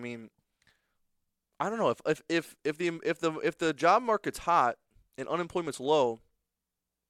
mean, I don't know if if if, if the if the if the job market's hot and unemployment's low,